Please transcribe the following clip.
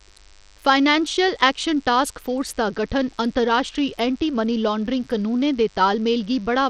financial Action Task Force दा गठन अंतर्राश्ट्री ऐंटी मनी लान्ड्रिंग कनूनें दे तालमेल गी बढ़ावा